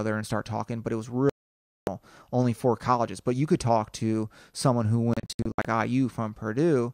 other and start talking but it was real only for colleges but you could talk to someone who went to like IU from Purdue